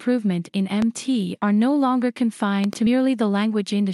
improvement in MT are no longer confined to merely the language